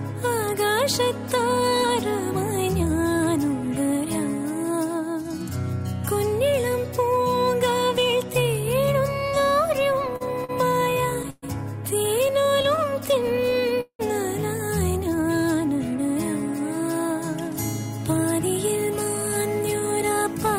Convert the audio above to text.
ആകാശത്ത്